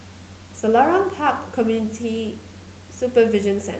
Selarang Park Community Supervision